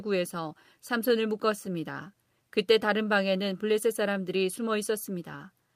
구해서 삼손을 묶었습니다. 그때 다른 방에는 블레셋 사람들이 숨어 있었습니다.